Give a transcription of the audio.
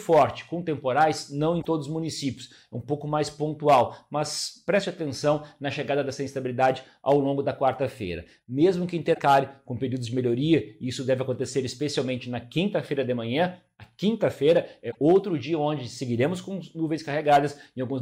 forte com temporais, não em todos os municípios, é um pouco mais pontual, mas preste atenção na chegada dessa instabilidade ao longo da quarta-feira. Mesmo que intercale com períodos de melhoria, e isso deve acontecer especialmente na quinta-feira de manhã, a quinta-feira é outro dia onde seguiremos com nuvens carregadas, em alguns